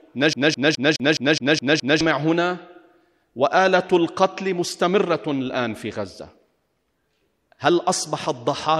نجتمع هنا وآلة القتل مستمرة الآن في غزة هل أصبح الضحايا